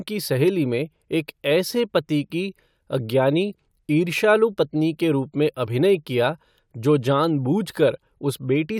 की सहेली में एक ऐसे पति की अज्ञानी, ईर्ष्यालु पत्नी के रूप में अभिनय किया, जो जानबूझकर उस बेटी